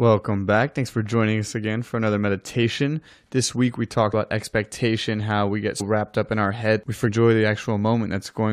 Welcome back. Thanks for joining us again for another meditation. This week we talked about expectation, how we get wrapped up in our head, we forget enjoy the actual moment that's going